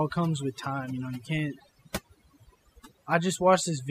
comes with time. You know, you can't. I just watched this